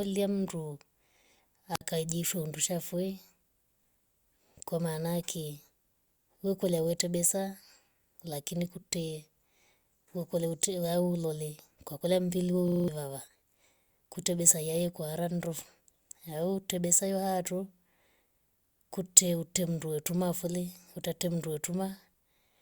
yemolia mndo akajishundusha fooi. kwa maana ake ukolawete besa lakini kutwe ukolowete au ulole kwa kulwa mvilwa ulivava. kute besa iyaya kwa handrovu au ute besa iyo hsto kute ute mndo tuma fole utate ndwe tuma